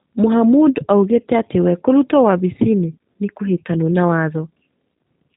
Mohamud oigire atĩ we kũrutwo wabici-inĩ nĩ kũhĩtanu na watho.